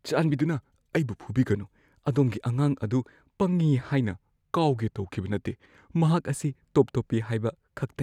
ꯆꯥꯟꯕꯤꯗꯨꯅ ꯑꯩꯕꯨ ꯐꯨꯕꯤꯒꯅꯨ꯫ ꯑꯗꯣꯝꯒꯤ ꯑꯉꯥꯡ ꯑꯗꯨ ꯄꯪꯉꯤ ꯍꯥꯏꯅ ꯀꯥꯎꯒꯦ ꯇꯧꯈꯤꯕ ꯅꯠꯇꯦ꯫ ꯃꯍꯥꯛ ꯑꯁꯤ ꯇꯣꯞ-ꯇꯣꯞꯄꯤ ꯍꯥꯏꯕ ꯈꯛꯇꯅꯤ꯫